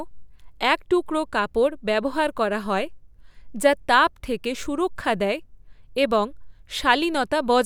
এক টুকরো কাপড় ব্যবহার করা হয়, যা তাপ থেকে সুরক্ষা দেয় এবং শালীনতা